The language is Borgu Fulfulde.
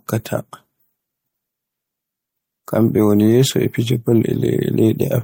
hokkata. Kamɓe woni yeeso e fijo bol e leyde